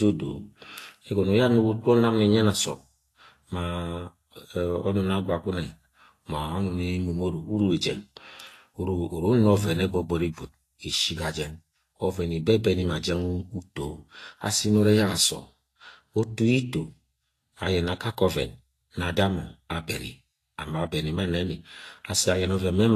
je odo egono anugo utu-nam nin-nyene asom ma-e onum agula gune ma-a onum emororo umu ne je urunna oven ne gbogbori gwud eshi ga jen oven ibebeni ma jang u uto asi noro eyak asom utu ye ito anene akake oven nọ adamọ abem and abem ma me ni asi ayene oven me ẹma